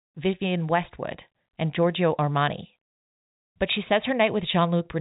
Vivienne Westwood, and Giorgio Armani. But she says her night with Jean Luc